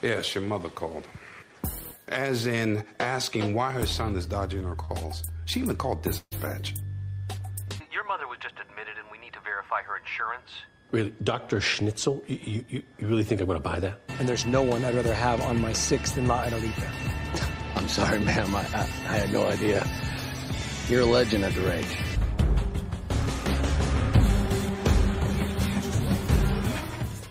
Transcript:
Yes, your mother called. As in asking why her son is dodging her calls. She even called dispatch mother was just admitted, and we need to verify her insurance. Really, Dr. Schnitzel? You, you, you really think I'm going to buy that? And there's no one I'd rather have on my sixth than La Adelita. I'm sorry, ma'am. I, I, I had no idea. You're a legend at the range.